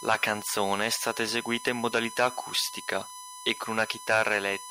La canzone è stata eseguita in modalità acustica e con una chitarra elettrica